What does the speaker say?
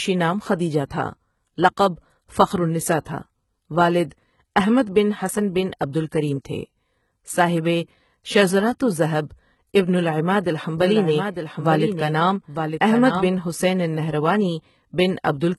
نام خدیجہ تھا لقب فخر النساء تھا والد احمد بن حسن بن عبد الکریم تھے صاحبِ شذرات الذھب ابن العماد الحنبلی نے والد کا نام احمد بن حسین النہروانی بن عبد